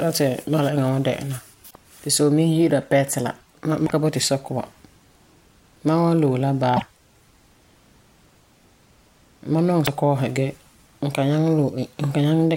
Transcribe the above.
ti mam la eŋa wan dɛ'ɛna ti solemiisi yi'ira ti pet la. Mam ka boti sakua. Mam wan loe la baa. Mam nɔŋɛ Sakɔɔsi ge n kan nyaŋɛ loe e n kan nyaŋɛ